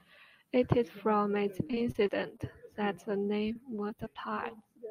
It is from this incident that the name was applied.